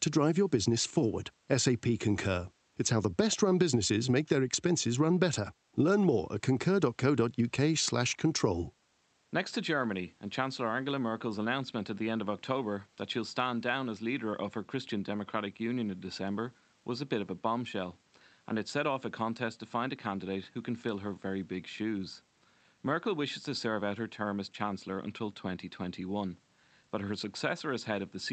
to drive your business forward. SAP Concur. It's how the best run businesses make their expenses run better. Learn more at concur.co.uk/slash control. Next to Germany and Chancellor Angela Merkel's announcement at the end of October that she'll stand down as leader of her Christian Democratic Union in December was a bit of a bombshell, and it set off a contest to find a candidate who can fill her very big shoes. Merkel wishes to serve out her term as Chancellor until 2021, but her successor as head of the